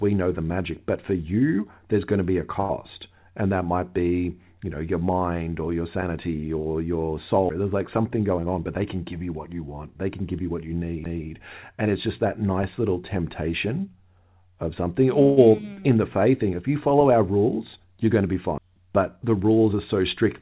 we know the magic, but for you, there's going to be a cost. And that might be, you know, your mind or your sanity or your soul There's like something going on, but they can give you what you want. They can give you what you need. And it's just that nice little temptation of something. Or mm. in the faith thing, if you follow our rules, you're going to be fine. But the rules are so strict